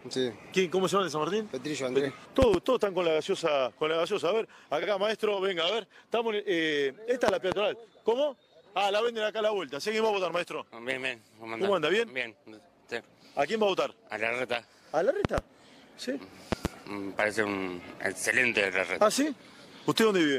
Sí. ¿Cómo se llama de San Martín? Petrillo, Andrés. Todos, están con la gaseosa, con la gaseosa. A ver, acá maestro, venga, a ver. Estamos, eh, esta es la peatonal. ¿Cómo? Ah, la venden acá a la vuelta. ¿Sí, ¿Quién va a votar, maestro? Ah, bien, bien. ¿Cómo anda? ¿Bien? Bien. ¿A quién va a votar? A la reta. ¿A la reta? Sí. Mm, mm, parece un excelente la reta. ¿Ah, sí? ¿Usted dónde vive?